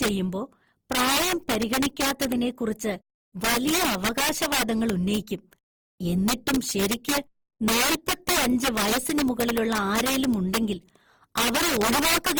ചെയ്യുമ്പോ പ്രായം പരിഗണിക്കാത്തതിനെക്കുറിച്ച് വലിയ അവകാശവാദങ്ങൾ ഉന്നയിക്കും, എന്നിട്ടും ശെരിക്ക് , നാൽപത്തി അഞ്ച് വയസ്സിന് മുകളിലുള്ള ആരെലും ഉണ്ടെങ്കിൽ അവരെ ഒഴിവാക്കുകേം